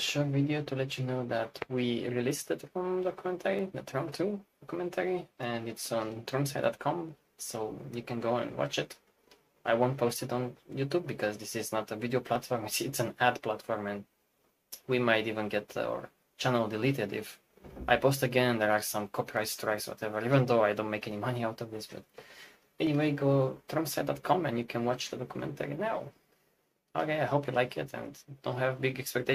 short video to let you know that we released the TROM documentary, the TROM 2 documentary, and it's on tromsite.com, so you can go and watch it. I won't post it on YouTube because this is not a video platform, it's an ad platform, and we might even get our channel deleted if I post again there are some copyright strikes, whatever, even though I don't make any money out of this. But anyway, go tromsite.com and you can watch the documentary now. Okay, I hope you like it and don't have big